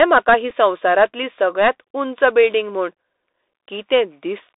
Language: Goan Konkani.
म्हाका ही संवसारांतली सगळ्यांत उंच बिल्डिंग म्हूण. कितें दिसता